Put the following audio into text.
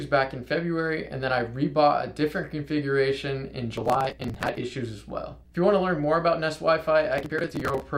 back in February and then I rebought a different configuration in July and had issues as well. If you want to learn more about Nest Wi-Fi, I compared it to Eero